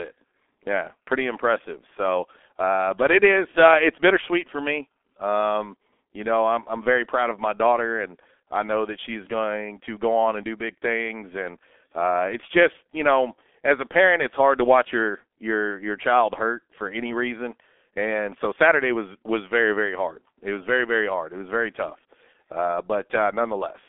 bit. Yeah, pretty impressive. So, uh, but it is uh, it's bittersweet for me. Um, you know, I'm I'm very proud of my daughter, and I know that she's going to go on and do big things. And uh, it's just you know, as a parent, it's hard to watch your your your child hurt for any reason. And so Saturday was was very very hard. It was very very hard. It was very tough. Uh, but uh, nonetheless,